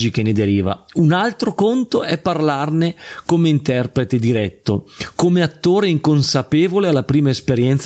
che ne deriva. Un altro conto è parlarne come interprete diretto, come attore inconsapevole alla prima esperienza